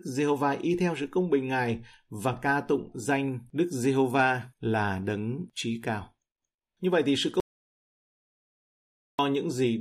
Giê-hô-va y theo sự công bình Ngài và ca tụng danh Đức Giê-hô-va là đấng trí cao. Như vậy thì sự công cho những gì